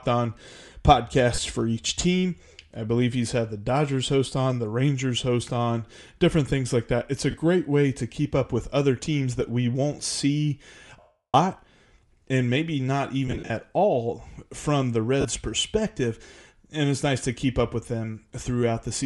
On podcasts for each team. I believe he's had the Dodgers host on, the Rangers host on, different things like that. It's a great way to keep up with other teams that we won't see lot and maybe not even at all from the Reds' perspective. And it's nice to keep up with them throughout the